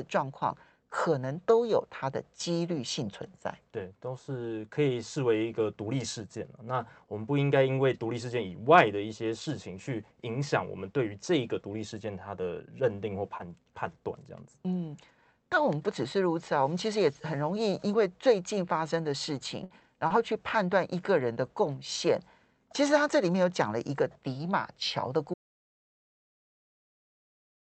状况。可能都有它的几率性存在，对，都是可以视为一个独立事件了。那我们不应该因为独立事件以外的一些事情去影响我们对于这一个独立事件它的认定或判判断这样子。嗯，但我们不只是如此啊，我们其实也很容易因为最近发生的事情，然后去判断一个人的贡献。其实他这里面有讲了一个迪马乔的故